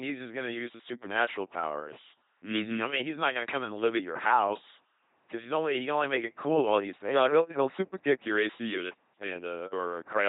he's just going to use the supernatural powers. Mm-hmm. He's. I mean, he's not going to come and live at your house because he's only he can only make it cool while he's there. No, he'll he'll super kick your AC unit and uh, or cryonic